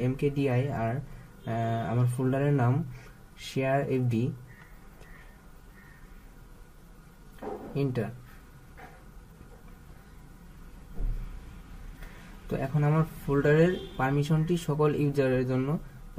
M K DI আর আমার ফোল্ডারের নাম share D inter তো এখন আমার ফোল্ডারের পারমিশনটি সকল ইউজারের জন্য